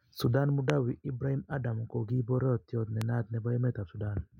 Sudan Mudawi Ibrahim Adam ko kiporyotiot ne naat nepo emet ab Sudan